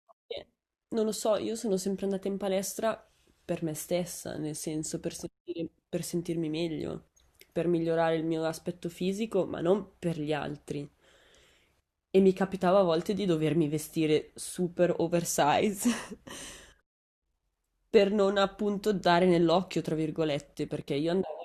Eh, Non lo so, io sono sempre andata in palestra per me stessa, nel senso per sentire- per sentirmi meglio, per migliorare il mio aspetto fisico, ma non per gli altri. E mi capitava a volte di dovermi vestire super oversize per non appunto dare nell'occhio, tra virgolette, perché io andavo